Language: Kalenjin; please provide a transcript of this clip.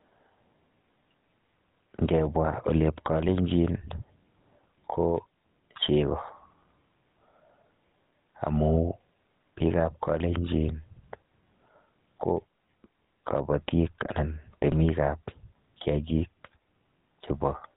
Ngebwa olep kalenjin ko chego amu biikap kalenjin ko kabatik anan temikap kiakik chepo